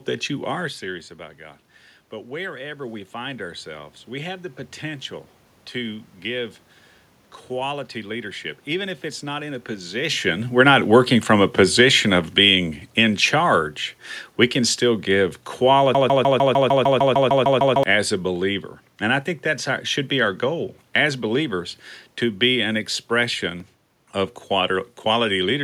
that you are serious about God. But wherever we find ourselves, we have the potential to give quality leadership, even if it's not in a position, we're not working from a position of being in charge, we can still give quality as a believer. And I think that should be our goal as believers to be an expression of quality